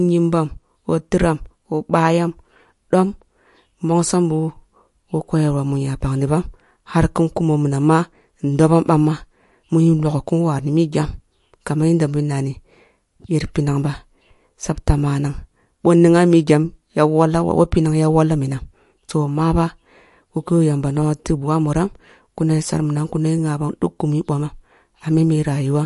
nyimbam, who tiram, who bayam dom mbongsam boh who koyiwa mu nya pagnoobam hark un kumo musin ma ndobam bamma un logho kun wari mi gyam kaman yanda mun aani inyar pinang ba tsabte manangg, boh in igam mi gyam wo pinancy ya wolloh minoh, toh maba boh kareh yamba nonoh tigh bugu a muram kuma sar minan kur logh ngabam duk gumu in bo moh a mimi rayuwa